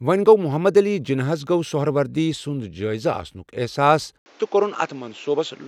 وۄنۍ گوٚو، محمد علی جِناح ہس گوٚو سہروردی سنٛد جٲیِز آسنُک احساس تہٕ کوٚرُن اَتھ منصوُبس